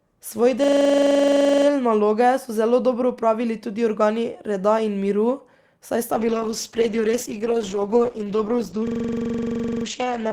Svoj del naloge so zelo dobro opravili tudi organi reda in miru, saj sta bila v ospredju res igra z žogo in dobro vzdušje, ne pa politična